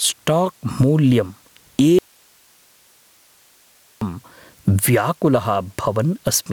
Stock मूल्यं एवं अहं व्याकुलः भवन् अस्मि।